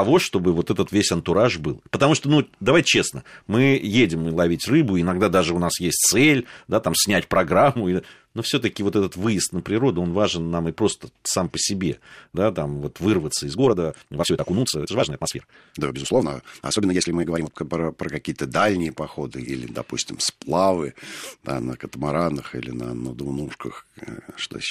того, чтобы вот этот весь антураж был. Потому что, ну, давай честно, мы едем и ловить рыбу, иногда даже у нас есть цель, да, там, снять программу, и... но все таки вот этот выезд на природу, он важен нам и просто сам по себе, да, там, вот вырваться из города, во все это окунуться, это же важная атмосфера. Да, безусловно. Особенно если мы говорим вот про, про какие-то дальние походы или, допустим, сплавы да, на катамаранах или на, на двунушках, э, что